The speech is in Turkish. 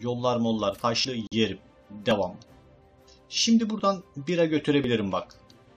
Yollar mollar taşlı yerim. Devam. Şimdi buradan bira götürebilirim bak.